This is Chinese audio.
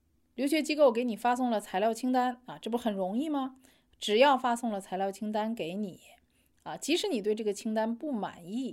留学机构给你发送了材料清单，啊，这不很容易吗？只要发送了材料清单给你，啊，即使你对这个清单不满意，